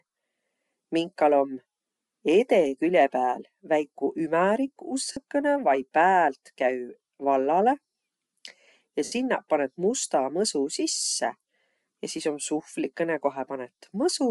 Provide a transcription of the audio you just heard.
minkal om edeküle pääl väiku ümärik ussõkõnõ vai päält käü vallalõ. Ja sinnäq panõt musta mõsu sisse. Ja sis om suhvlikõnõ, kohe panõt